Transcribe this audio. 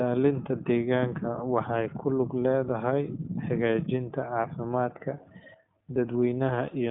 Ilaalinta deegaanka waxay ku lug leedahay hagaajinta caafimaadka dadweynaha iyo